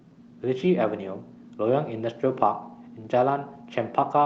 Lichi Avenue Loyang Industrial Park and Jalan Chempaka